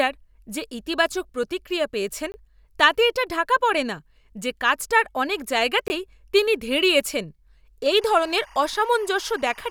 যে ইতিবাচক প্রতিক্রিয়া পেয়েছে তাতে এটা ঢাকা পড়েনা যে কাজটার অনেক জায়গাতেই তিনি ধেড়িয়েছেন। এই ধরনের অসামঞ্জস্য দেখাটা